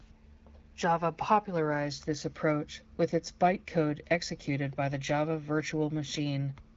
Java popularized this approach with its bytecode executed by the Java virtual machine.